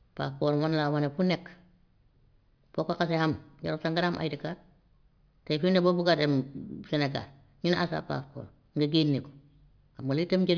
passport mën na laa wane fu nekk, boo ko xasee am jarul sax nga di am id card. Tey fi mu ne boo bëgga dem sénégal ñu ne ana sa passport nga génne ko, xam nga lii tam njëriñ